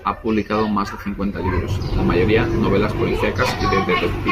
Ha publicado más de cincuenta libros, la mayoría novelas policiacas y de detectives.